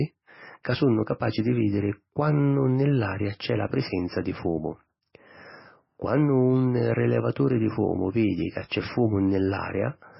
ca sunnu capaci di vìdiri quannu nni l’aria c’è la prisenza di fumu. Quannu un rilevaturi di fumu vidi ca c’è fumu nni l’aria,